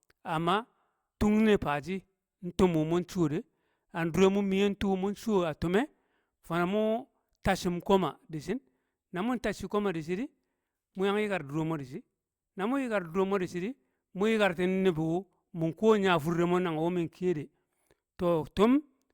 amma tung ne faa shi, ntum wu wman shiwo de. an durmu miyentuu muntaa a tume, fono mu taci um koma dishi. na mun tacci koma di shi di, mu yag yikar dure̱ mo̱ dishi̱, a mu yika dure mo dishi̱ di, mu yikar ti ubu mu̱ kuwe a gyafur e mo aag wu mi kiye de to, tum